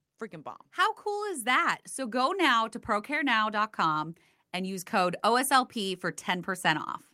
freaking bomb. How cool is that? So go now to procarenow.com and use code OSLP for 10% off.